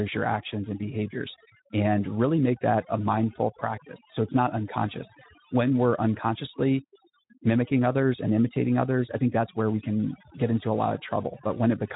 your actions and behaviors, and really make that a mindful practice. So it's not unconscious. When we're unconsciously mimicking others and imitating others, I think that's where we can get into a lot of trouble. But when it